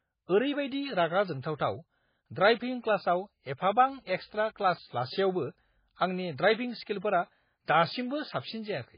ओरैबायदि रागा जोंथावथाव, ड्रायभिं क्लासाव एफाबां एक्सट्रा क्लास लासेयावबो आंनि ड्रायभिं स्किलफोरा दासिमबो साबसिन जायाखै!